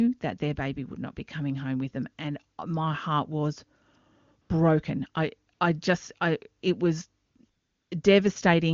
that their baby would not be coming home with them, and my heart was broken. I, I just, I, it was devastating